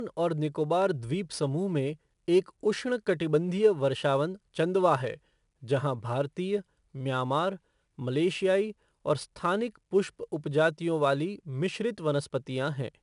और निकोबार द्वीप समूह में एक उष्णकटिबंधीय वर्षावन चंदवा है, जहां भारतीय, म्यांमार, मलेशियाई और स्थानिक पुष्प उपजातियों वाली मिश्रित वनस्पतियाँ हैं।